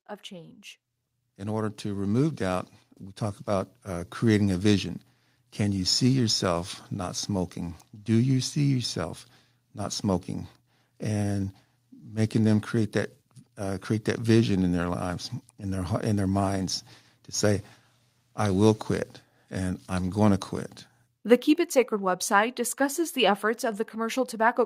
of change. In order to remove doubt, we talk about uh, creating a vision. Can you see yourself not smoking? Do you see yourself not smoking? And making them create that uh, create that vision in their lives, in their in their minds, to say, "I will quit, and I'm going to quit." The Keep It Sacred website discusses the efforts of the commercial tobacco